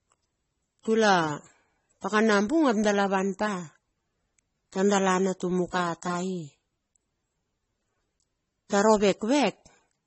tula pakana bung ap dala vanpa. Tordala an otamoka tai, tar ovek ovek